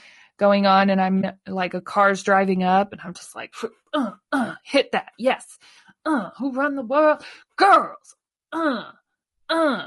going on? And I'm uh, like, a car's driving up, and I'm just like, uh, uh, hit that. Yes. Uh, who run the world? Girls. Uh, uh,